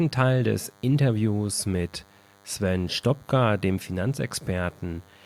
Teil des Interviews mit Sven Stopka, dem Finanzexperten,